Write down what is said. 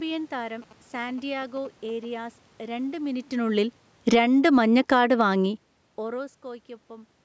താരം Santiago Arias രണ്ട് മിനിറ്റിനുള്ളിൽ രണ്ട് മഞ്ഞക്കാർഡ് വാങ്ങി ഒറോസ്‌കോയ്‌ക്കൊപ്പം